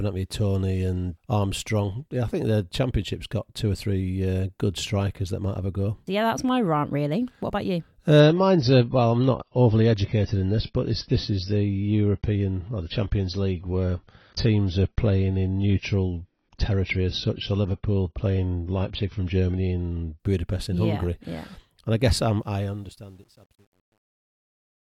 haven't Toney and Armstrong. Yeah, I think the Championship's got two or three uh, good strikers that might have a go. Yeah, that's my rant, really. What about you? Uh, mine's a, well, I'm not overly educated in this, but this this is the European or the Champions League where teams are playing in neutral territory as such. So Liverpool playing Leipzig from Germany and Budapest in yeah, Hungary. Yeah. And I guess um, I understand it's absolutely essential, but